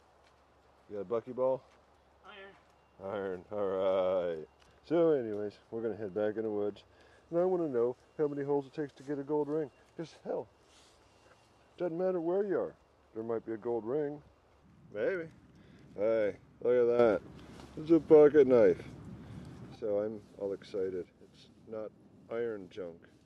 You got a bucky ball? Iron. Iron, alright. So anyways, we're going to head back in the woods. And I want to know how many holes it takes to get a gold ring. Because hell, doesn't matter where you are. There might be a gold ring. Maybe. Hey, look at that. It's a pocket knife. So I'm all excited. It's not iron junk.